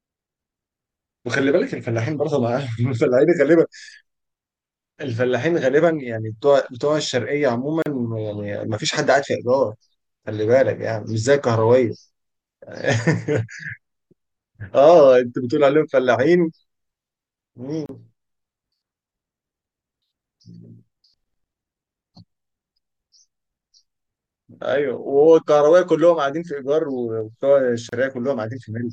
وخلي بالك الفلاحين برضه مع- الفلاحين غالبا الفلاحين غالبا يعني بتوع بتوع الشرقيه عموما يعني ما فيش حد قاعد في ايجار خلي بالك يعني مش زي الكهروية اه انت بتقول عليهم فلاحين مم. ايوه وهو الكهربائي كلهم قاعدين في ايجار وبتوع الشركه كلهم قاعدين في ملك